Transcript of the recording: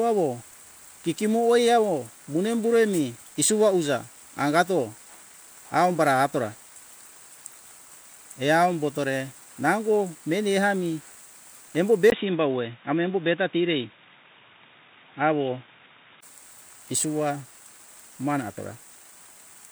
nawawo kikimuwo eawo munem buro mi isuga uja angato aumbara atora eambotore nango meni ehami embo be simbawe ami ame embo beta tirei awo isuwa mana atora